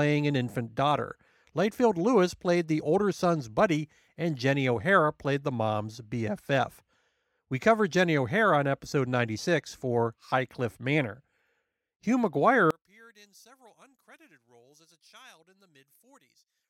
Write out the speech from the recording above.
playing an infant daughter. Lightfield Lewis played the older son's buddy, and Jenny O'Hara played the mom's BFF. We covered Jenny O'Hara on episode 96 for Highcliffe Manor. Hugh McGuire appeared in several uncredited roles as a child in the mid 40s,